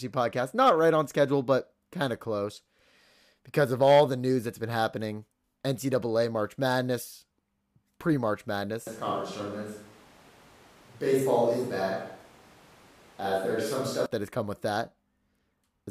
podcast. Not right on schedule, but kind of close because of all the news that's been happening. NCAA March Madness, pre March Madness conference tournaments. Baseball is back, as there's some stuff that has come with that, as